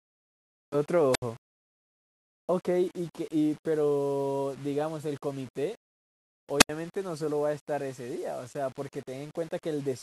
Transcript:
Otro ojo. Ok, y que, y, pero digamos, el comité obviamente no solo va a estar ese día, o sea, porque ten en cuenta que el deseo